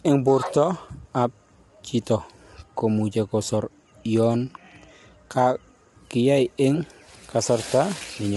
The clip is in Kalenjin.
en borto ab chitoi komuche kesor yon kakinyaa en kasarta